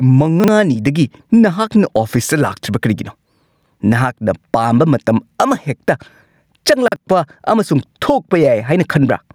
꯵ꯅꯤꯗꯒꯤ ꯅꯍꯥꯛꯅ ꯑꯣꯐꯤꯁꯇ ꯂꯥꯛꯇ꯭ꯔꯤꯕ ꯀꯔꯤꯒꯤꯅꯣ? ꯅꯍꯥꯛꯅ ꯄꯥꯝꯕ ꯃꯇꯝ ꯑꯃꯍꯦꯛꯇ ꯆꯪꯂꯛꯄ ꯑꯃꯁꯨꯡ ꯊꯣꯛꯄ ꯌꯥꯏ ꯍꯥꯏꯅ ꯈꯟꯕ꯭ꯔꯥ?